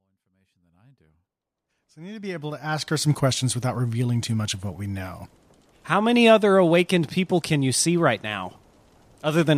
more information than I do. So I need to be able to ask her some questions without revealing too much of what we know. How many other awakened people can you see right now, other than